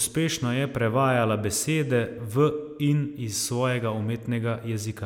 Uspešno je prevajala besede v in iz svojega umetnega jezika.